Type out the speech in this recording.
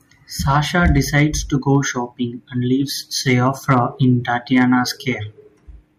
Sasha decides to go shopping and leaves Sioffra in Tatiana's care.